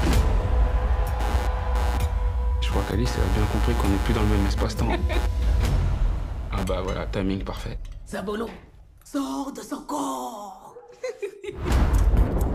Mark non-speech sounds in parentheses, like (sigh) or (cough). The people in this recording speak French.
crois qu'Alice a bien compris qu'on n'est plus dans le même espace-temps. ah bah voilà, timing parfait. Sabono, sors de son corps (laughs)